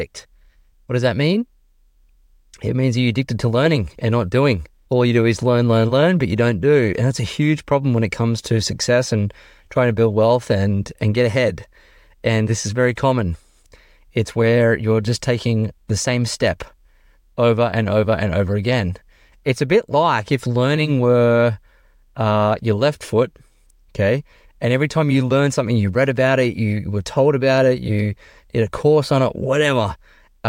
addict? What does that mean? It means you're addicted to learning and not doing. All you do is learn, learn, learn, but you don't do, and that's a huge problem when it comes to success and trying to build wealth and and get ahead. And this is very common. It's where you're just taking the same step over and over and over again it's a bit like if learning were uh, your left foot, okay, and every time you learn something, you read about it, you were told about it, you did a course on it, whatever.